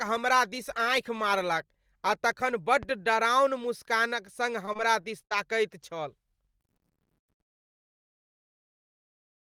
हमरा दिस आँखि मारलक आ तखन बड्ड डराओन मुस्कानक सङ्ग हमरा दिस ताकैत छल।